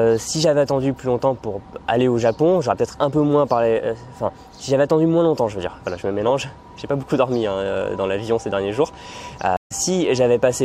si j'avais attendu plus longtemps pour aller au Japon, j'aurais peut-être un peu moins parlé, si j'avais attendu moins longtemps, je veux dire, voilà, je me mélange, j'ai pas beaucoup dormi hein, euh, dans la vision ces derniers jours. Euh, si j'avais passé